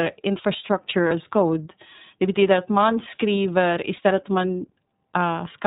infrastructure as code. Det betyder att man skriver istället för att man uh,